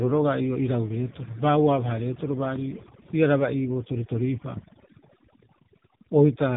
rogaa ii'oo irau reetoro. Bauaabaha reetoro baari iaraba iiboo toritriiupa, oitaa